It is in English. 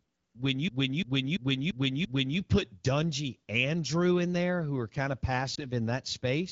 when you put Dungy and Drew in there, who are kind of passive in that space,